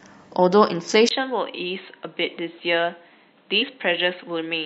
although inflation will ease a bit this year these pressures will remain